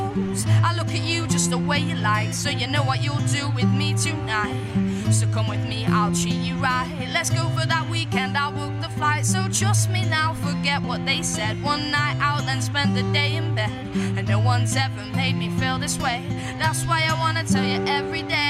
knows. I look at you just the way you like, so you know what you'll do with me tonight. So come with me, I'll treat you right. Let's go for that weekend, I'll book the flight. So trust me now, forget what they said. One night out, then spend the day in bed. And no one's ever made me feel this way. That's why I wanna tell you every day.